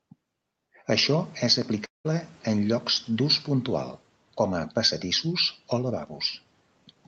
Això és aplicable en llocs d'ús puntual, com a passadissos o lavabos.